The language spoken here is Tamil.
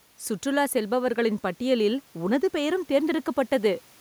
சுற்றுலா செல்பவர்களின் பட்டியலில் உனது பெயரும் தேர்ந்தெடுக்கப்பட்டது